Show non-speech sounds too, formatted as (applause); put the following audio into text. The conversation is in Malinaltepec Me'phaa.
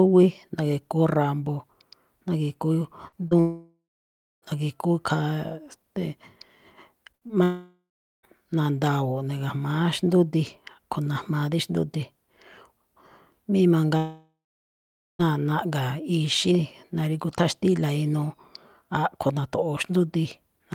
xúwí, na̱ge̱goo ra̱mbo̱, na̱ge̱goo duun, na̱ge̱goo khaa, ste̱e̱, (hesitation) na̱nda̱wo̱o̱ꞌ ne̱ ga̱jma̱á xndúdiin. A̱ꞌkho̱ najmaa dí xdúdiin. Mí mangaa náa naꞌga̱ ixí, na̱ri̱gu tháan xtíla̱ inuu. (noise) a̱ꞌkho̱ na̱to̱ꞌo̱o̱ xndúdiin.